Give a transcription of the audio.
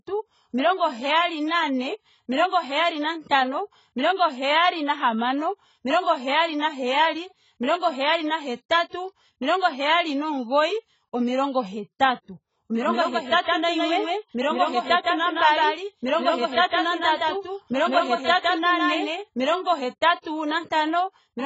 omilongo heyali na ne. omilongo heyali na ntano. omilongo heyali na hamano. omilongo heyali na heyali. omilongo heyali na hetatu. omilongo heyali nomugoyi. omilongo hetatu. omilongo hetatu nayimwe. omilongo hetatu nambali. omilongo hetatu na ndatu. omilongo hetatu nane. omilongo hetatu na ntano.